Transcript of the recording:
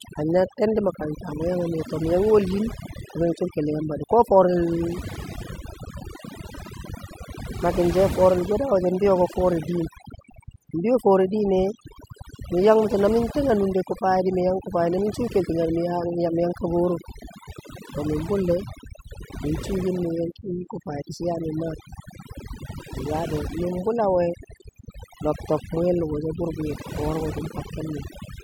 tendi makaranta mu yangke misho mi yang wol yin kan wal kelle yamba di. Ko forel nakin ne forel godawa she, nbiyoko fore din nbiyo fore dine, min yang misho na min tang a nunde kufai di mi yang kufai. na min chuu a keltinga di miyang Kagoro, ko min bul che min chuukin min yang kufai dishi ya min maka min yade dishi ya mun man min bula weh lobtok muyel nubushe bwir bwir buti takkel me